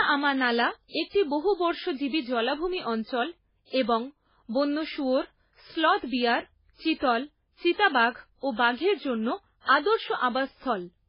আমা নালা একটি বহুবর্ষজীবী জলাভূমি অঞ্চল এবং বন্য শুয়োর, স্লথ বিয়ার, চিতল, চিতাবাঘ ও বাঘের জন্য আদর্শ আবাস স্থল।